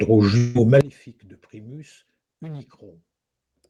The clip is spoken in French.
au jumeau maléfique de Primus, Unicron.